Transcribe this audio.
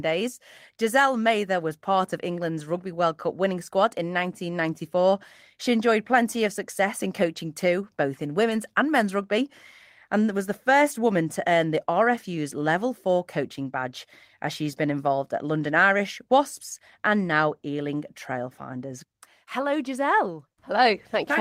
days. Giselle Mather was part of England's Rugby World Cup winning squad in 1994. She enjoyed plenty of success in coaching too, both in women's and men's rugby, and was the first woman to earn the RFU's Level 4 coaching badge, as she's been involved at London Irish, Wasps, and now Ealing Trailfinders. Hello, Giselle. Hello, thanks, thanks for